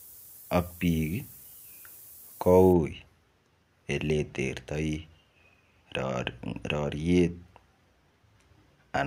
ak biik koui ele tertoi roret